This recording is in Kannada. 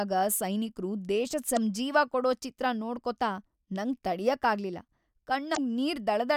ಸೈನಿಕ್ರು ದೇಶದ್‌ ತಮ್ ಜೀವಾ ಕೊಡೂ ಚಿತ್ರಾ ನೋಡ್ಕೋತ ನಂಗ್ ತಡ್ಯಾಕಾಗ್ಲಿಲ್ಲಾ.. ಕಣ್ಣಾಗ್ ನೀರ್